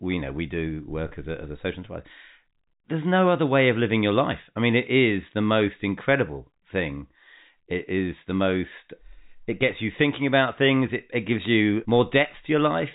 we you know we do work as a, as a social enterprise there's no other way of living your life. I mean, it is the most incredible thing. It is the most, it gets you thinking about things. It, it gives you more depth to your life,